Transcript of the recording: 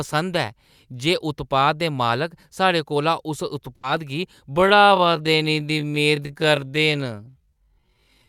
ऐ जे उत्पाद दे मालक साढ़े कोला उस उत्पाद गी बढ़ावा देने दी मेद करदे न